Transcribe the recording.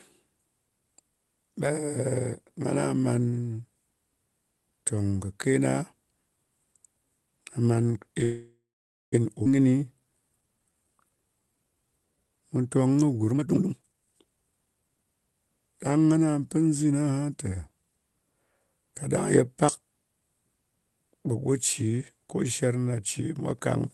ɓe, ɓe ngana man tòng mɨ kena. Nga man en kò kɨni. Mu tong kɨ gurm mwa dung-dung ɗang ngana pɨn nzin aha tè, kaɗang ye pak ɓe go ce, ko sher na ce, mwa kang,